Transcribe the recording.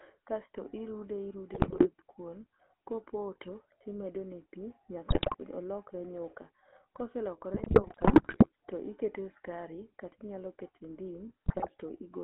Kassto irude irude goluthkuon, kopoto timedone pi nyaka olokre nyuka. Koselokore nyuka, to ikete skari kata inyalo kete ndim kasto